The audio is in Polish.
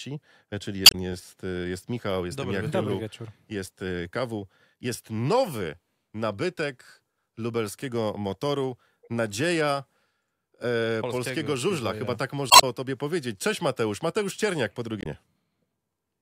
Gosi, e, czyli jest, jest Michał, jest Dobry, dobry wieczór. jest Kawu, jest nowy nabytek lubelskiego motoru, nadzieja E, polskiego, polskiego żużla. Chyba tak możemy o tobie powiedzieć. Cześć Mateusz. Mateusz Cierniak po drugiej stronie.